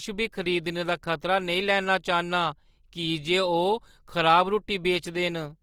बी खरीदने दा खतरा नेईं लैना चाह्न्नां की जे ओह् खराब रुट्टी बेचदे न।